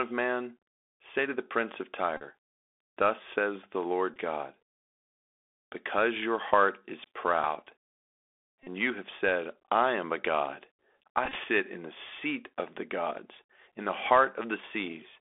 of man, say to the prince of Tyre, Thus says the Lord God, Because your heart is proud, and you have said, I am a God, I sit in the seat of the gods, in the heart of the seas,